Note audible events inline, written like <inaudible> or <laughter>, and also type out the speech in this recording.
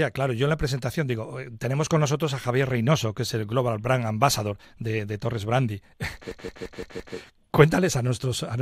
claro, yo en la presentación digo, eh, tenemos con nosotros a Javier Reynoso, que es el Global Brand Ambassador de, Torres Brandy. <laughs> Cuéntales a nuestros, a